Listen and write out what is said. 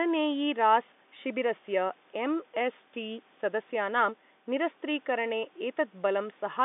बननेइरास् शिबिरस्य एमएसटी सदस्यानां निरस्त्रीकरणे एतत् बलं